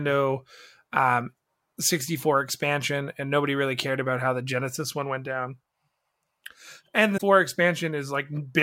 Nintendo um, 64 expansion, and nobody really cared about how the Genesis one went down. And 64 expansion is like barely